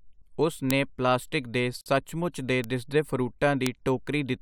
ਉਸ ਨੇ ਪਲਾਸਟਿਕ ਦੇ ਸੱਚਮੁੱਚ ਦੇ ਦਿਸਦੇ ਫਰੂਟਾਂ ਦੀ ਟੋਕਰੀ